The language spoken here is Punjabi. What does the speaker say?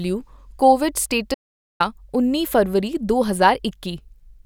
ਡਬਲਯੂ ਕੋਵਿਡ ਸਟੇਟਸ ਉੱਨੀ ਫ਼ਰਵਰੀ ਦੋ ਹਜ਼ਾਰ ਇੱਕੀ